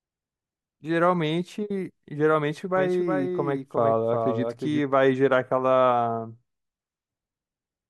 Geralmente, geralmente vai, como é que fala? Eu acredito que vai gerar aquela